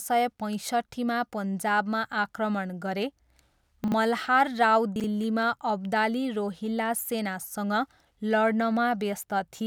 सय पैँसट्ठीमा पन्जाबमा आक्रमण गरे, मल्हार राव दिल्लीमा अब्दाली रोहिल्ला सेनासँग लड्नमा व्यस्त थिए।